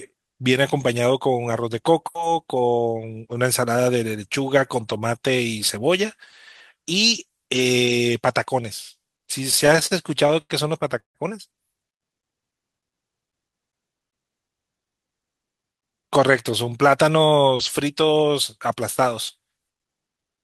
viene acompañado con arroz de coco, con una ensalada de lechuga, con tomate y cebolla y eh, patacones. Si, si has escuchado qué son los patacones? Correcto, son plátanos fritos aplastados.